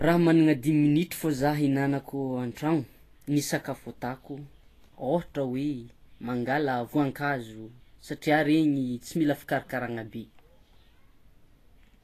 Raha magnagna dimy minitry fô zah hignanako an-tragni ny sakafo ataoko ohatra hoe mangala voankazo satria regny tsy mila fikarakarana be.